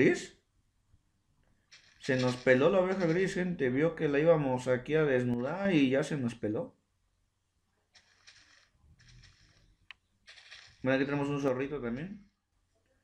gris? Se nos peló la oveja gris, gente. Vio que la íbamos aquí a desnudar y ya se nos peló. Bueno, aquí tenemos un zorrito también.